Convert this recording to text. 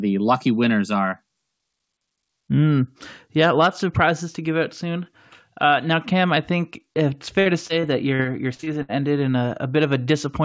the lucky winners are. Mm. Yeah, lots of prizes to give out soon. Uh, now, Cam, I think it's fair to say that your your season ended in a, a bit of a disappointing